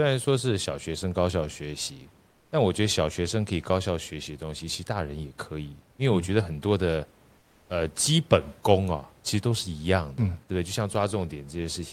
然说是小学生高效学习，但我觉得小学生可以高效学习的东西，其实大人也可以，因为我觉得很多的呃基本功啊，其实都是一样的，对不对？就像抓重点这件事